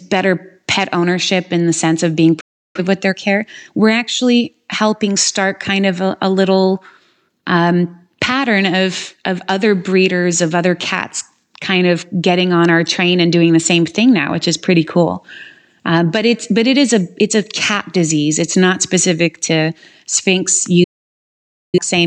better pet ownership in the sense of being with their care, we're actually helping start kind of a, a little um, pattern of of other breeders of other cats kind of getting on our train and doing the same thing now, which is pretty cool. Uh, but it's but it is a it's a cat disease. It's not specific to Sphynx. You'd same